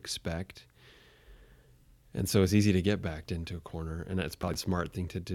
expect. And so it's easy to get backed into a corner, and that's probably the smart thing to